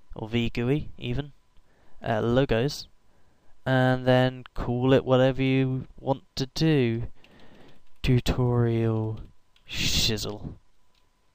or VGUI even, uh, logos, and then call it whatever you want to do. Tutorial shizzle.